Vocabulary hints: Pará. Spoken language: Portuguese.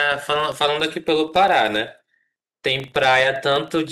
falando, falando aqui pelo Pará, né? Tem praia tanto de